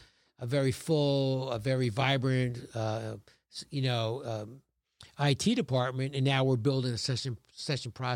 a very full, a very vibrant, uh, you know, um, IT department, and now we're building a session session process